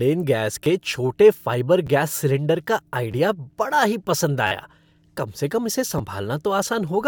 Gas के छोटे fibre gas cylinder का आइडिया बड़ा ही पसंद आया, कम से कम इसे संभालना तो आसान होगा।